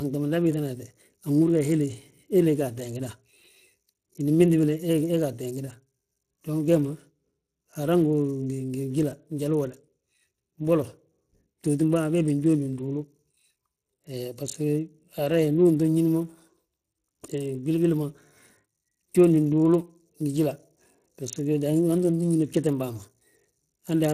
girantama, nda abiiŧanate, anhúri yaa héle, héle, ga ateegida. Hini mbinti béle, he ga ateengida, dong wee ma, hara hi go ngi jíla jalu uwoda. Mbolo, btootim bàa ma beebi njóndi nduulu, he hara ndu uto ñin mo, he gwili gilli ma, gjóndi nduulu ngi jíla. Bbasgo hanganti uñín mo, bjetem bàa ma, hande